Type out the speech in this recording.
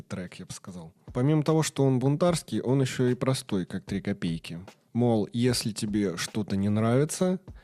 трек, я бы сказал. Помимо того, что он бунтарский, он еще и простой, как три копейки. Мол, если тебе что-то не нравится,